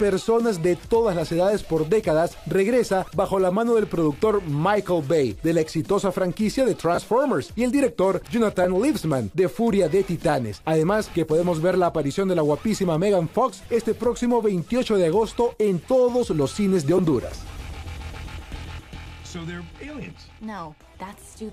personas de todas las edades por décadas regresa bajo la mano del productor Michael Bay de la exitosa franquicia de Transformers y el director Jonathan Lipsman de Furia de Titanes. Además que podemos ver la aparición de la guapísima Megan Fox este próximo 28 de agosto en todos los cines de Honduras. So they're aliens? No, that's stupid.